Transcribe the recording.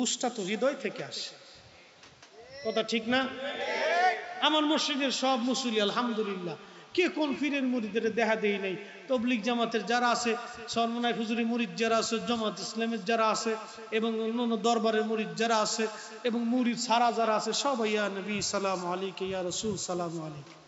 বুঝটা তো হৃদয় থেকে আসে কথা ঠিক না আমার মসজিদের সব মুসুলি আলহামদুলিল্লাহ কে কোন ফিরের মুরিদের দেখা দেই নাই তবলিক জামাতের যারা আছে সরমনায় ফুজুরি মুরিদ যারা আছে জামাত ইসলামের যারা আছে এবং অন্যান্য দরবারের মুরিদ যারা আছে এবং মুরিদ সারা যারা আছে সবাই ইয়া নবী সালাম আলিক ইয়া রসুল সালাম আলিক